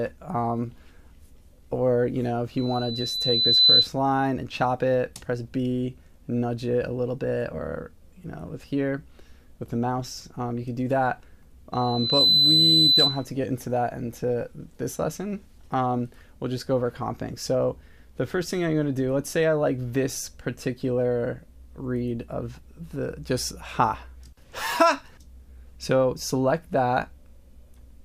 Um, or, you know, if you want to just take this first line and chop it, press B, nudge it a little bit, or, you know, with here, with the mouse, um, you could do that. Um, but we don't have to get into that into this lesson. Um, we'll just go over comping. So the first thing I'm going to do, let's say I like this particular read of the just ha. Ha! So select that